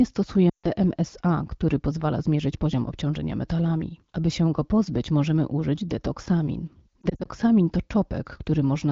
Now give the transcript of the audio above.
stosuję DMSA, który pozwala zmierzyć poziom obciążenia metalami. Aby się go pozbyć, możemy użyć detoksamin. Detoksamin to czopek, który można